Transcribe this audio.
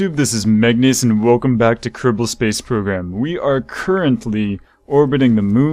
this is Megneous and welcome back to Kerbal Space Program. We are currently orbiting the moon